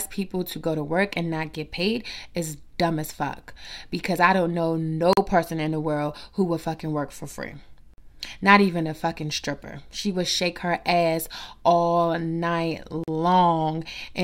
people to go to work and not get paid is dumb as fuck because I don't know no person in the world who would fucking work for free. Not even a fucking stripper. She would shake her ass all night long